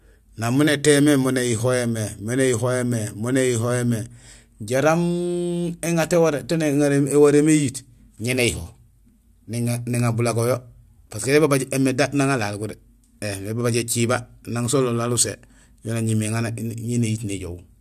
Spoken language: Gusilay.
nang mun nétéyé mé mo néyuhowé mé. mo néyuhowé mé, mo néyuhowé mé jaraam éŋa taan éwaréén mé éyiit ñé néyuho, néŋa bulago yo; parce que nébabaaj éméda nang alaal, éém ébabaaj éciba nang sololaal usé yo néñumé éŋa miin éyiit néjoow.